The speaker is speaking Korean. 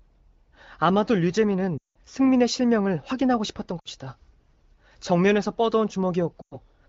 아마도 류재민은 승민의 실명을 확인하고 싶었던 것이다. 정면에서 뻗어온 주먹이었고